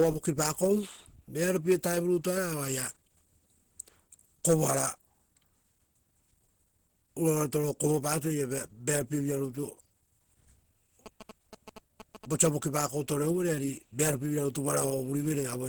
vearopie vutarutua eva, uvare uraurato ro kovopato ira varapievira tourevere. Vosa vokipa kourutu toreuvere ari vearopievira rutu varaua uvurivere auere